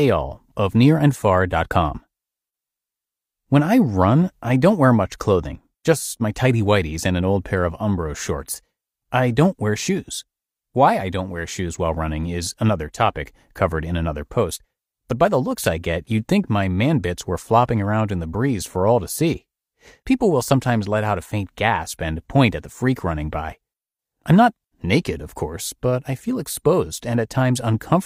Eyal of nirandfar.com. When I run, I don't wear much clothing, just my tidy whities and an old pair of Umbro shorts. I don't wear shoes. Why I don't wear shoes while running is another topic covered in another post, but by the looks I get, you'd think my man bits were flopping around in the breeze for all to see. People will sometimes let out a faint gasp and point at the freak running by. I'm not Naked, of course, but I feel exposed and at times uncomfortable